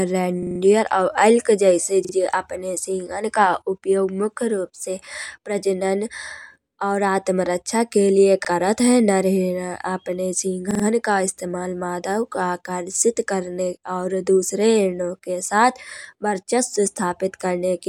रेनडीर और ऐल्क जैसे जे अपने सींगन का उपयोग मुख्य रूप से प्रजनन और आत्मरक्षा के लिए करत है। नर हिरण अपने सींगन का इस्तेमाल मादाओ का आकर्षित करने और दुसरे हिरनों के साथ वर्चस्व स्थापित करने